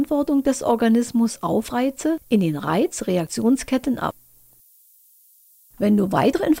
Beantwortung des Organismus auf Reize in den Reizreaktionsketten ab. Wenn du weitere